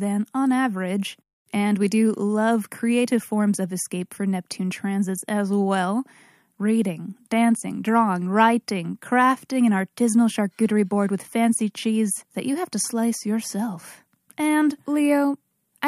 than, on average, and we do love creative forms of escape for Neptune transits as well. Reading, dancing, drawing, writing, crafting an artisanal charcuterie board with fancy cheese that you have to slice yourself. And, Leo, I